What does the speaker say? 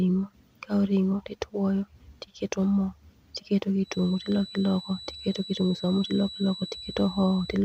ring'o, ikawo ring'o tituoyo, tiketo mo, tiketo kitungu tiloko iloko. Tiketo kitungu saumu tiloki iloko, tiketo hoho